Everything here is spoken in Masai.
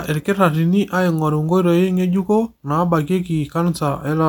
ilkitarrini aing'oru nkoitoi ng'ejuko naabakieki kansa